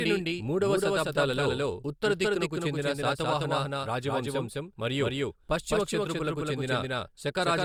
నుండి మూడవ శతాబ్దాలలో ఉత్తర దిక్కనుకు చెందిన శాతవాహన రాజవంశం మరియు పశ్చిమ క్షత్రపులకు చెందిన శక